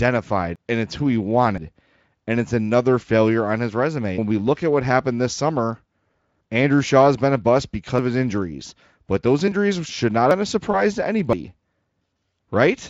identified, and it's who he wanted, and it's another failure on his resume. when we look at what happened this summer, Andrew Shaw's been a bust because of his injuries, but those injuries should not have been a surprise to anybody, right?